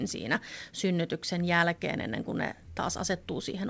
siinä synnytyksen jälkeen, ennen kuin ne taas asettuu siihen